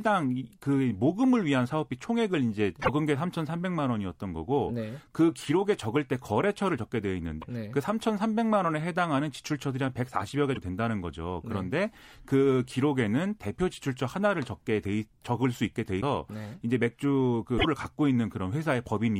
해당 그 모금을 위한 사업비 총액을 이제 적은 게 3,300만 원이었던 거고 네. 그 기록에 적을 때 거래처를 적게 되어 있는데 네. 그 3,300만 원에 해당하는 지출처들이 한 140여 개 된다는 거죠. 그런데 네. 그 기록에는 대표 지출처 하나를 적게 돼 적을 수 있게 돼 있어서 네. 이제 맥주 그 상호를 갖고 있는 그런 회사의 법인